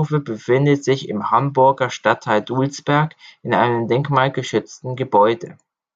befindet sich im Hamburger Stadtteil Dulsberg in einem denkmalgeschützten Gebäude.